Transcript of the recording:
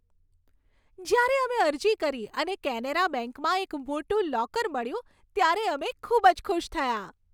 જ્યારે અમે અરજી કરી અને કેનેરા બેંકમાં એક મોટું લોકર મળ્યું ત્યારે અમે ખૂબ જ ખુશ થયા.